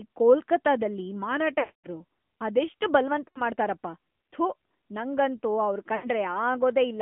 ಕೊಲ್ಕತ್ತಾದಲ್ಲಿ ಮಾರಾಟಗಾರ್ರು ಅದೆಷ್ಟ್ ಬಲ್ವಂತ ಮಾಡ್ತಾರಪ್ಪ, ಥು, ನಂಗಂತೂ ಅವ್ರ್‌ ಕಂಡ್ರೆ ಆಗೋದೇ ಇಲ್ಲ.